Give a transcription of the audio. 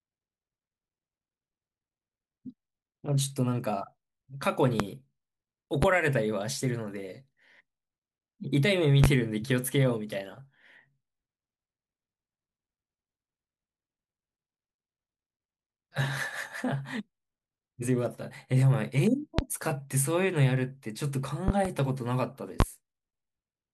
まあ、ちょっとなんか、過去に怒られたりはしてるので、痛い目見てるんで気をつけよう、みたいな。全部あった。え、でも、英語を使ってそういうのやるってちょっと考えたことなかったです。